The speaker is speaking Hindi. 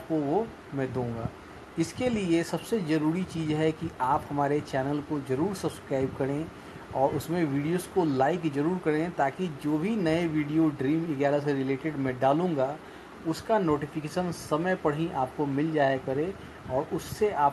आपको वो मैं दूंगा इसके लिए सबसे ज़रूरी चीज़ है कि आप हमारे चैनल को ज़रूर सब्सक्राइब करें और उसमें वीडियोस को लाइक ज़रूर करें ताकि जो भी नए वीडियो ड्रीम ग्यारह से रिलेटेड मैं डालूँगा उसका नोटिफिकेशन समय पर ही आपको मिल जाया करे और उससे